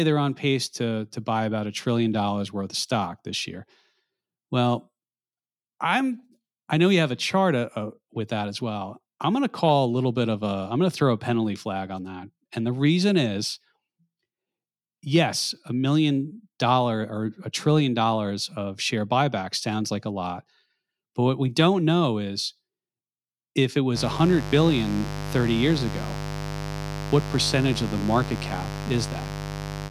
they're on pace to to buy about a trillion dollars worth of stock this year. Well, I'm I know you have a chart uh, uh, with that as well. I'm going to call a little bit of a I'm going to throw a penalty flag on that. And the reason is yes, a million dollar or a trillion dollars of share buyback sounds like a lot. But what we don't know is if it was 100 billion 30 years ago, what percentage of the market cap is that?